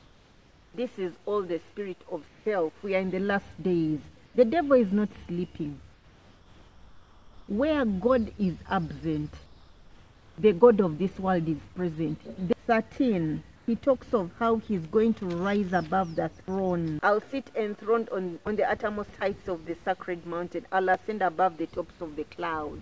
this is all the spirit of self we are in the last days the devil is not sleeping where god is absent the god of this world is present the 13 he talks of how he's going to rise above the throne. I'll sit enthroned on, on the uttermost heights of the sacred mountain. I'll ascend above the tops of the clouds.